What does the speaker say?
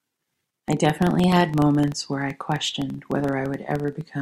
I definitely had moments where I questioned whether I would ever become